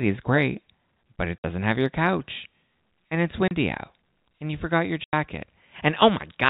is great, but it doesn't have your couch. And it's windy out, and you forgot your jacket. And oh my god,